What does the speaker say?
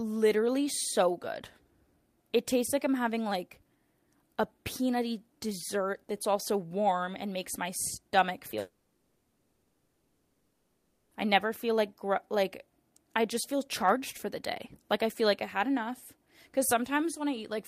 literally so good. It tastes like I'm having like a peanutty dessert that's also warm and makes my stomach feel I never feel like gr- like I just feel charged for the day. Like I feel like I had enough cuz sometimes when I eat like